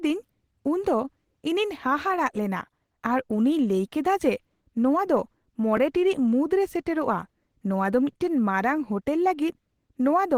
ᱞᱤᱫᱟᱹᱧ ᱩᱱᱫᱚ ᱤᱧᱤᱧ ᱦᱟᱦᱟᱲᱟᱜ ᱞᱮᱱᱟ ᱟᱨ ᱩᱱᱤᱭ ᱞᱟᱹᱭ ᱠᱮᱫᱟ ᱡᱮ ᱱᱚᱣᱟ ᱫᱚ ᱕ ᱴᱤᱲᱤᱡ ᱢᱩᱫᱽᱨᱮ ᱥᱮᱴᱮᱨᱚᱜᱼᱟ ᱾ ᱱᱚᱶᱟ ᱫᱚ ᱢᱤᱫᱴᱟᱝ ᱢᱟᱨᱟᱝ ᱦᱳᱴᱮᱞ ᱞᱟᱹᱜᱤᱫ ᱱᱚᱣᱟᱫᱚ